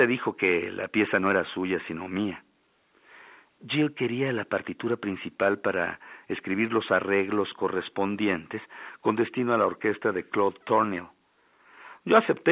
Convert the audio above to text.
le dijo que la pieza no era suya sino mía. Jill quería la partitura principal para escribir los arreglos correspondientes con destino a la orquesta de Claude Thornhill. Yo acepté